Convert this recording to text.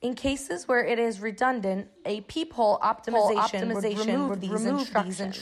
In cases where it is redundant, a peephole optimization would remove these instructions.